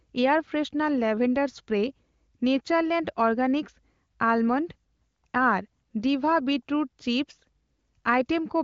air freshener lavender spray, Natureland organics almond ᱟᱨ ᱰᱤᱵᱷᱟ beetroot chips item ᱠᱚ